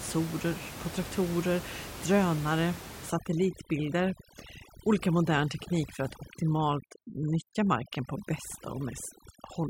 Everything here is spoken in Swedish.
sensorer på traktorer, drönare satellitbilder, olika modern teknik för att optimalt nyttja marken på bästa och mest hållbara